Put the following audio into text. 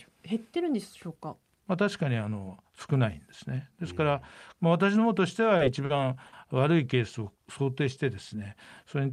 しょう減ってるんでしょうかまあ、確かにあの少ないんですね。ですから、まあ、私の方としては一番悪いケースを想定してですねそれに